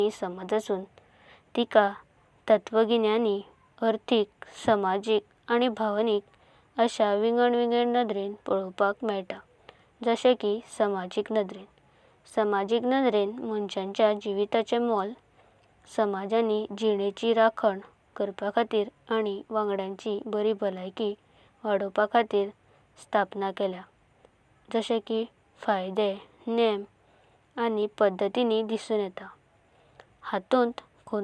समाज असून तिका। ततवागिनया नी आरेटिक, समाजिक आणि भावनिका अशा विंगड-विंगड नदरेन पोलोवंका मिळता। जशे की समाजिका नदर समाजिका नदरेन माणसाचा जीविताचे मोल समाजाणी जिनेची रखाण करपाखातिरा। आणी वांगडेंची बारी बलायकी वाढोपाखातिरा स्थापणा केलेया जशे की फायदा, नेमा आणि पद्धतीनी दिसुना येता। हातुणा खुणा